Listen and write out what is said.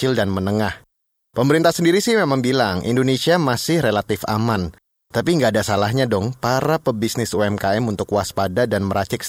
dan menengah. Pemerintah sendiri sih memang bilang Indonesia masih relatif aman. Tapi nggak ada salahnya dong para pebisnis UMKM untuk waspada dan meracik